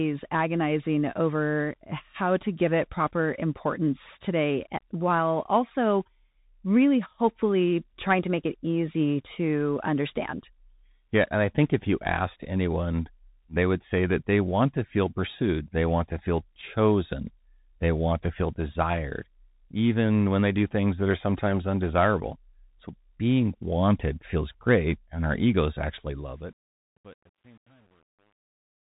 agonizing over how to give it proper importance today, eh, while also really hopefully trying to make it easy to understand. Yeah. And I think if you asked anyone, they would say that they want to feel pursued, they want to feel chosen, they want to feel desired, even when they do things that are sometimes undesirable being wanted feels great and our egos actually love it. But at the same time, we're afraid of